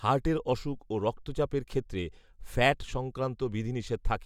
হার্টের অসুখ ও রক্তচাপের ক্ষেত্রে ফ্যাট সংক্রান্ত বিধিনিষেধ থাকে